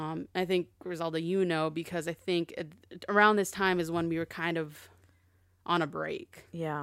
I think Griselda, you know, because I think it, around this time is when we were kind of on a break. Yeah.